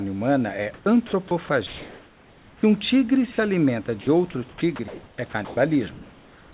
humana é antropofagia. Se um tigre se alimenta de outro tigre, é canibalismo.